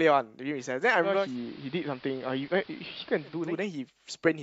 play one during recess then I remember he he did something or you oh eh he go and do then he sprain